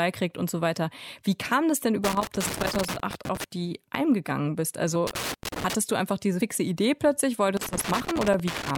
kriegt und so weiter. Wie kam das denn überhaupt, dass 2008 auf die Alm gegangen bist? Also hattest du einfach diese fixe Idee plötzlich, wolltest das machen oder wie kam